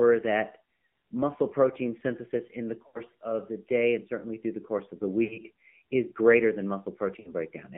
that muscle protein synthesis in the course of the day and certainly through the course of the week is greater than muscle protein breakdown.